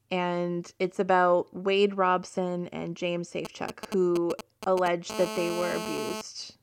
and it's about Wade Robson and James Safechuck, who alleged that they were abused